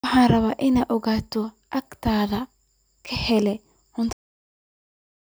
Waxaan rabaa in aan agteyda ka helo cunto